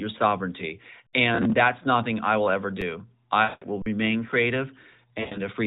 sovereignty. And that's nothing I will ever do. I will remain creative a free